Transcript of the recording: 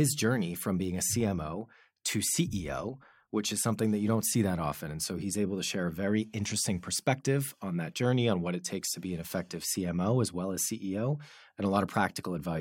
his journey from being a CMO to CEO, which is something that you don't see that often. And so he's able to share a very interesting perspective on that journey, on what it takes to be an effective CMO as well as CEO, and a lot of practical advice